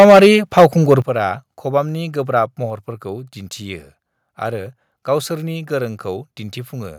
खबामारि फावखुंगुरफोरा खबामनि गोब्राब महरफोरखौ दिनथियो आरो गावसोरनि गोरोंखौ दिनथिफुङो।